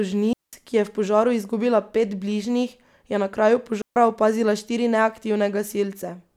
tožnic, ki je v požaru izgubila pet bližnjih, je na kraju požara opazila štiri neaktivne gasilce.